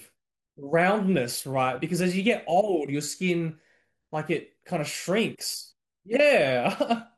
roundness, right? Because as you get old, your skin like it kind of shrinks. Yeah,